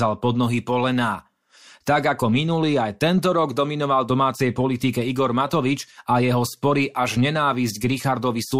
pod nohy polená. Tak ako minulý, aj tento rok dominoval domácej politike Igor Matovič a jeho spory až nenávisť k Richardovi